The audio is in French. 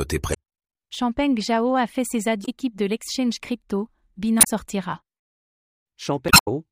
Champagne Zhao a fait ses adieux équipes de l'exchange crypto, Binance sortira. Champagne Zhao,